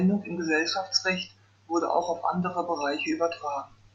im Gesellschaftsrecht wurde auch auf andere Bereiche übertragen.